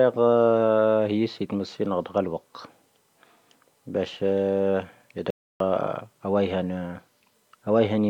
ⵀⵉⵉⵙⵉⴷ ⵎⵓⵙⵉⵏ' ⵏⴳⴰⴷ ⴳⴰⵍⵡⴰⴽ. ⴱⴰⵙⵀ ⵢⴰⴷⴰⴽ ⵏⴳⴰ ⴰⵡⴰⵉⵀⴰ